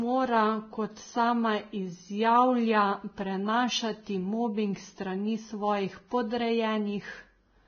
mora, kot sama izjavlja, prenašati mobing s strani svojih podrejenih?